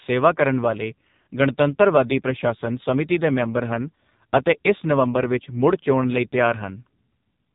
ਸੇਵਾ ਕਰਨ ਵਾਲੇ ਗਣਤੰਤਰਵਾਦੀ ਪ੍ਰਸ਼ਾਸਨ ਸਮਿਤੀ ਦੇ ਮੈਂਬਰ ਹਨ ਅਤੇ ਇਸ ਨਵੰਬਰ ਵਿੱਚ ਮੁੜ ਚੋਣ ਲਈ ਤਿਆਰ ਹਨ।